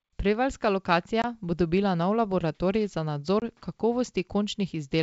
Prevaljska lokacija bo dobila nov laboratorij za nadzor kakovosti končnih